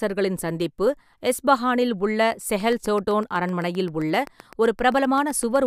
சந்திப்பு எஸ்ஃபஹானில் உள்ள செஹெல் சோடோன் அரண்மனையில் உள்ள ஒரு பிரபலமான சுவர்